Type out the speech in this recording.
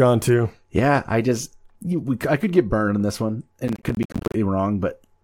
gone too. Yeah, I just you, we, I could get burned on this one and it could be completely wrong, but